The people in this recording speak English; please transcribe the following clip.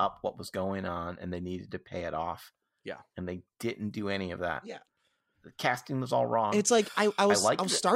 up what was going on, and they needed to pay it off. Yeah, and they didn't do any of that. Yeah, the casting was all wrong. It's like I, I was I, I was starting